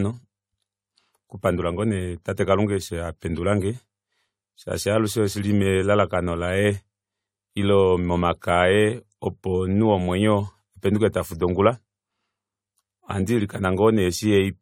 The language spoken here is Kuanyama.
okupandula ngoo nee tate kalunga eshi apendulange shaashi alushe oshili melalakano laye ile momake aye opo omunhu womwenyo apenduke tafuda ongula ohandi ilikana ngoo nee eshi